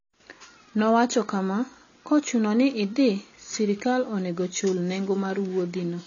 Nowacho kama: "Ka ochuno ni idhi, sirkal onego ochul nengo mar wuodhino.